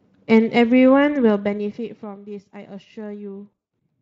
and everyone will benefit from this I assure you